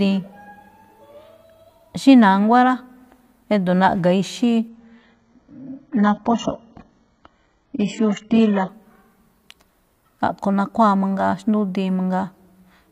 xí na̱nguá rá, édo̱ naꞌga̱ ixí, naphóxo̱ꞌ, ixúu xtíla̱, a̱ꞌkho̱ nakhuáa mangaa xndúdiin mangaa,